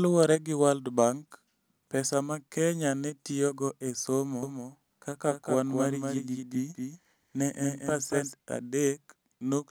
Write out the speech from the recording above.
Kaluwore gi World Bank, pesa ma Kenya ne tiyogo e somo kaka kwan mar GDP ne en pasent